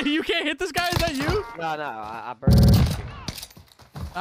Me. you can't hit this guy? Is that you? No, no. I, I burned him. Uh,